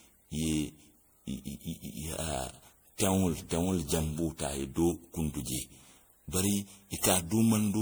i ye, i. i. i, i ye a, teŋolu, teŋolu janboo taa i ye doo kuntu jee, bari i ka a doomaŋ